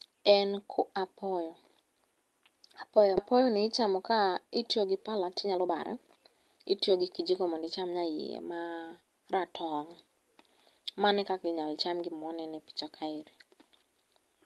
en apoyo. Apoyo Apoyoni ichamo ka itiyo gi pala tinyalo bare, itiyo gi kijiko mondo icham nyaiye maratong'. Mano e kaka inyalo cham gima waneno epicha kaeni.